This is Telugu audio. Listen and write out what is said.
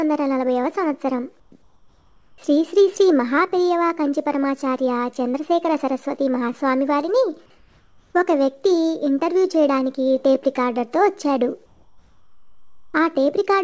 వందల నలభైవ సంవత్సరం శ్రీ శ్రీ శ్రీ మహాపెరియవ కంచి పరమాచార్య చంద్రశేఖర సరస్వతి మహాస్వామి వారిని ఒక వ్యక్తి ఇంటర్వ్యూ చేయడానికి టేప్ రికార్డర్తో వచ్చాడు ఆ టేప్ రికార్డర్